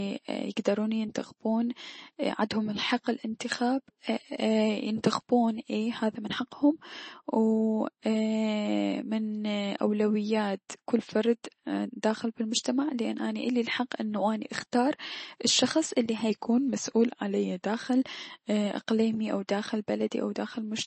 يكدرون ينتخبون عندهم حق الأنخاب اي- ينتخبون اي هذا من حقهم وو ايي- و من اولويات كل شخص داخل بلمجتمع لأن اني الي الحق اني اختار الشخص الي حيكون مسؤول عليا داخل اقليمي او داخل بلدي او داخل